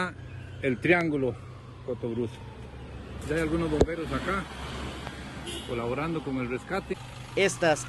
el Triángulo Cotobruz algunos bomberos acá colaborando con el rescate. Estas